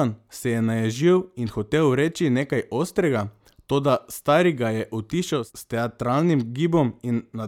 se je naježil in hotel reči nekaj ostrega, toda stari ga je utišal s teatralnim gibom in